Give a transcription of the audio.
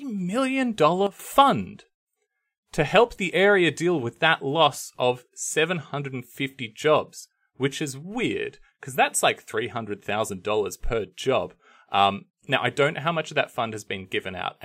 million dollar fund to help the area deal with that loss of seven hundred and fifty jobs, which is weird because that's like three hundred thousand dollars per job. Um, now I don't know how much of that fund has been given out,